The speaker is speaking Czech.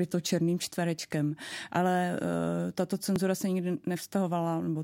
černým čtverečkem. Ale e, tato cenzura se nikdy nevztahovala, nebo